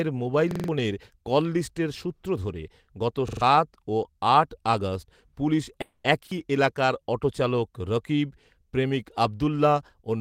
mobile ফোনের কললিস্টের সূত্র ধরে গত সাত ও আট আগস্ট পুলিশ একই এলাকার অটোচালক রকিব, প্রেমিক আবদুল্লাহ ও